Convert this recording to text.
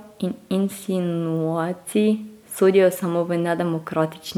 in insinuacij sodijo samo v nedemokratičnih